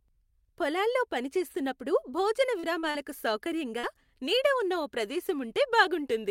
పొలాల్లో పని చేస్తున్నప్పుడు భోజన విరామాలకు సౌకర్యంగా నీడ ఉన్న ఓ ప్రదేశం ఉంటే బాగుంటుంది.